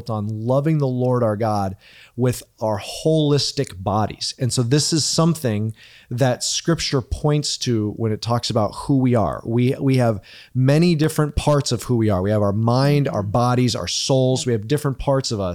on loving the Lord our God with our holistic bodies. And so this is something that scripture points to when it talks about who we are. We we have many different parts of who we are. We have our mind, our bodies, our souls, we have different parts of